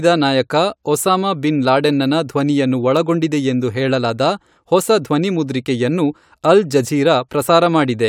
ನಾಯಕ, Osama bin ಲಾಡೆನ್ನನ ಧ್ವನಿಯನ್ನು ಒಳಗೊಂಡಿದೆಯೆಂದು ಹೇಳಲಾದ ಹೊಸ ಧ್ವನಿಮುದ್ರಿಕೆಯನ್ನು, ಅಲ್ ಜಝೀರಾ ಪ್ರಸಾರ ಮಾಡಿದೆ.